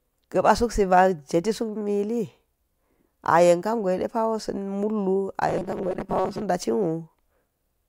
ma̱ jetti suk mili ayen ka̱ngwa̱i ɗea̱ sa̱mullu ayen ka̱ngwa̱i ɗepa̱ sa ɗa̱cinwu,